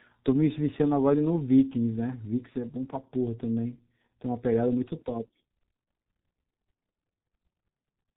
Tô me viciando agora no Vikings, né? Vikings é bom pra porra também. Tem uma pegada muito top.